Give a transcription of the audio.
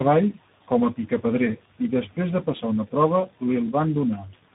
treball com a picapedrer i, després de passar una prova, li'l van donar.